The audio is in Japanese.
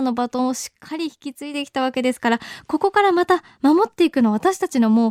のバトンをしっかり引き継いできたわけですからここからまた守っていくの私たちのもう